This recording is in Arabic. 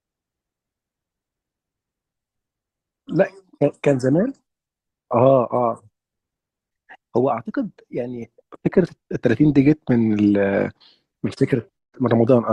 لا كان كان زمان اه اه هو اعتقد يعني فكره ال 30 دي جت من ال- من فكره من رمضان او